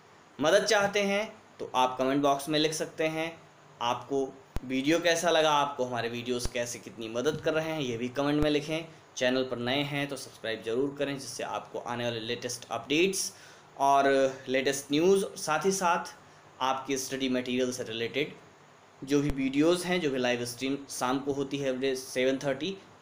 मदद चाहते हैं तो आप कमेंट बॉक्स में लिख सकते हैं आपको वीडियो कैसा लगा आपको हमारे वीडियोस कैसे कितनी मदद कर रहे हैं ये भी कमेंट में लिखें चैनल पर नए हैं तो सब्सक्राइब ज़रूर करें जिससे आपको आने वाले लेटेस्ट अपडेट्स और लेटेस्ट न्यूज़ साथ ही साथ आपके स्टडी मटेरियल से रिलेटेड जो भी वीडियोस हैं जो भी लाइव स्ट्रीम शाम को होती है एवरेज सेवन थर्टी